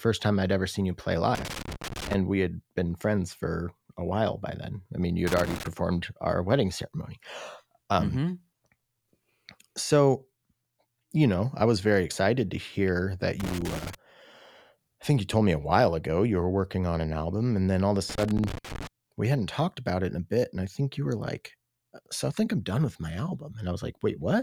first time I'd ever seen you play live, and we had been friends for a while by then. I mean, you had already performed our wedding ceremony. Um, mm-hmm. So, you know, I was very excited to hear that you. Uh, I think you told me a while ago you were working on an album, and then all of a sudden, we hadn't talked about it in a bit, and I think you were like, so I think I'm done with my album. And I was like, wait, what?